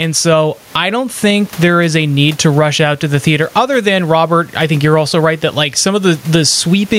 And so I don't think there is a need to rush out to the theater other than Robert, I think you're also right that like some of the the sweeping